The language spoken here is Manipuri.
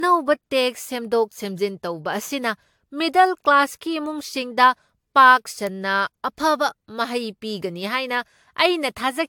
ꯑꯅꯧꯕ ꯇꯦꯛꯁ ꯁꯦꯝꯗꯣꯛ ꯁꯦꯝꯖꯤꯟ ꯇꯧꯕ ꯑꯁꯤꯅ ꯃꯤꯗꯜ ꯀ꯭ꯂꯥꯁꯀꯤ ꯏꯃꯨꯡꯁꯤꯡꯗ ꯄꯥꯛ ꯁꯟꯅ ꯑꯐꯕ ꯃꯍꯩ ꯄꯤꯒꯅꯤ ꯍꯥꯏꯅ ꯑꯩꯅ ꯊꯥꯖꯈꯤꯗꯦ꯫